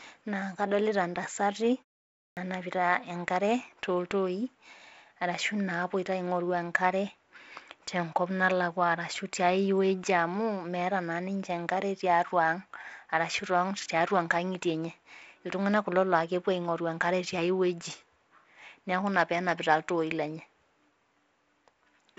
naa kadolita intasati nanapita enkare tooltoi. arashu naapoito aing'oru enkare.te nkop nalakua ashu tiae wueji amu meeta naa ninye, enkare tiatua ang. ashu tiatua nkang'itie enye. iltunganak kulo naa kepuo aing'oru enkare tiae wueji. neeku Ina pee enapitai iltoooi lenyem